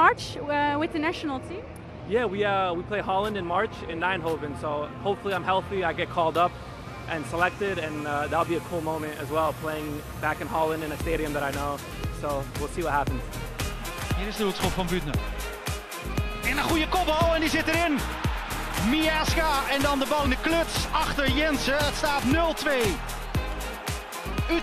March met uh, with the national team? Yeah, we, uh, we play Holland in March in Nijmegen, so hopefully I'm healthy, I get called up and selected, and uh, that'll be a cool moment as well, playing back in Holland in a stadium that I know. So we'll see what happens. Hier is de hoekschop van Butner. En een goede kopbal en die zit erin. Miaska en dan de bal in de kluts achter Jensen. Het staat 0-2.